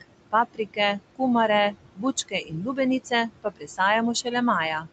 paprike, kumare, bučke in lubenice pa presajamo šele maja.